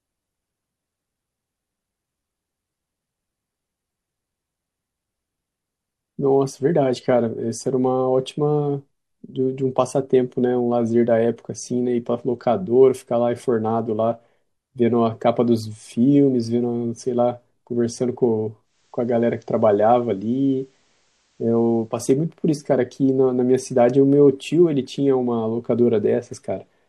Nossa, verdade, cara. Essa era uma ótima de, de um passatempo, né? Um lazer da época, assim, né? Ir pra locadora, ficar lá enfornado lá, vendo a capa dos filmes, vendo, sei lá, conversando com, com a galera que trabalhava ali. Eu passei muito por isso, cara. Aqui na, na minha cidade, o meu tio, ele tinha uma locadora dessas, cara.